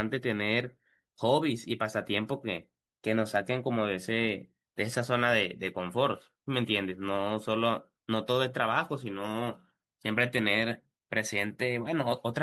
tener hobbies y pasatiempos que, que nos saquen como de ese, de esa zona de, de confort, ¿me entiendes? No solo, no todo es trabajo, sino siempre tener presente, bueno, o- otras